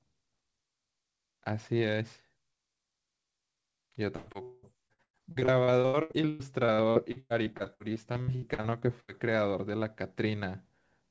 así es, yo tampoco. Grabador, ilustrador y caricaturista mexicano que fue creador de la Catrina.